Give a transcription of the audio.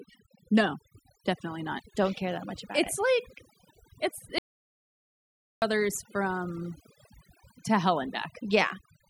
life. No, definitely not. Don't care that much about it's it. It's like it's it's brothers from To Hell and Back. Yeah,